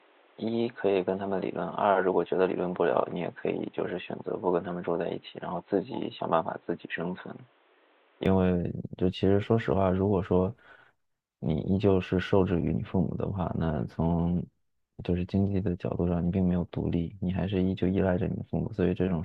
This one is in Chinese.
一可以跟他们理论，二如果觉得理论不了，你也可以就是选择不跟他们住在一起，然后自己想办法自己生存。因为就其实说实话，如果说你依旧是受制于你父母的话，那从就是经济的角度上，你并没有独立，你还是依旧依赖着你的父母，所以这种